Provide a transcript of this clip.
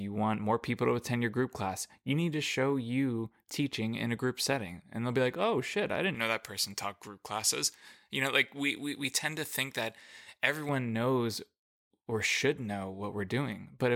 you want more people to attend your group class? You need to show you teaching in a group setting. And they'll be like, oh shit, I didn't know that person taught group classes. You know, like we, we, we tend to think that everyone knows or should know what we're doing. But